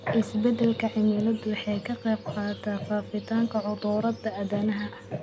Isbeddelka cimiladu waxay ka qayb qaadataa faafitaanka cudurrada aadanaha.